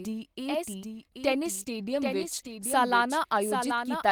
SDAT tennis stadium ਵਿੱਚ ਸਾਲਾਨਾ ਆਯੋਜਿਤ ਕੀਤਾ